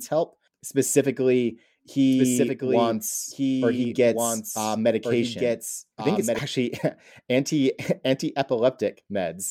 help. Specifically, he wants or he gets uh, medication. I think it's actually anti anti epileptic meds,